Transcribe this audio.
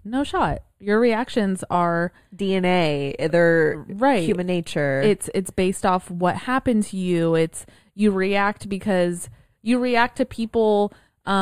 no shot. Your reactions are DNA. They're right. human nature. It's it's based off what happened to you. It's you react because you react to people